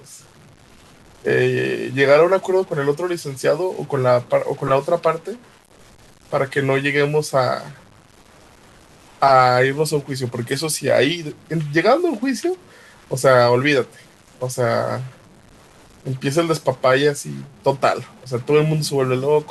eh, llegar a un acuerdo con el otro licenciado o con la, par- o con la otra parte para que no lleguemos a a irnos a un juicio, porque eso sí, ahí, en- llegando a un juicio, o sea, olvídate, o sea, empieza el despapalle así total, o sea, todo el mundo se vuelve loco,